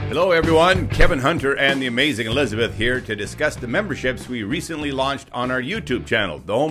Hello, everyone. Kevin Hunter and the amazing Elizabeth here to discuss the memberships we recently launched on our YouTube channel, The